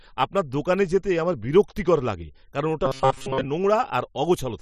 আপনার দোকানে যেতে আমার বিরক্তিকর লাগে কারণ ওটা সবসময় নোংরা আর অগোছালো